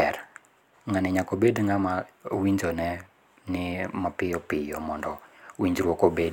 ngáni nyaka obed ngáma winjo ne ni mapiyo piyo, mondo winjruok obede